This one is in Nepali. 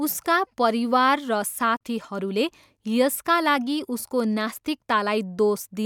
उसका परिवार र साथीहरूले यसका लागि उसको नास्तिकतालाई दोष